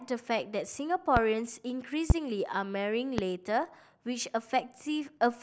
the fact that Singaporeans increasingly are marrying later which affect